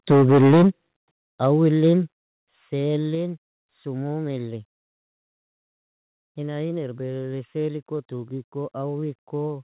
Tugilin, awilin, sealin, sumomili, in ayin irbireli sealiko, tugiko, awiko,